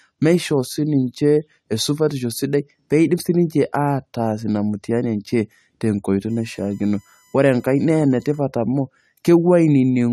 neisho sininje esupatisho sidai peyiee iidim sinje ataas mutiani enye te nkoitoi naishaakino, ore enkae naa enetipat amu kepuo ainining'u